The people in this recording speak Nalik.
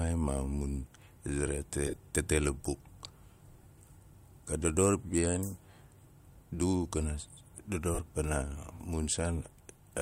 maai ma mun za reti tete lapuk. Ga dodor bihaain du gana pana mun saan